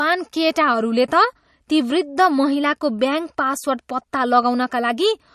जवान केटाहरूले त त्यस वृद्ध महिलाको ब्याङ्क पासवर्ड पत्ता लगाउनका लागि